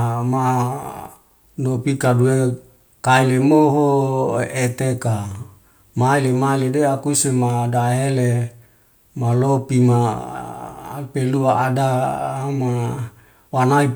ma nupika duwe kaelemoho eeteka. Maile malide akusema daele mapoli ma epilua adama wanaipu